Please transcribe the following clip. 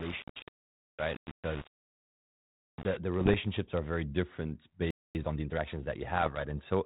relationship, right? Because the, the relationships are very different based on the interactions that you have, right? And so,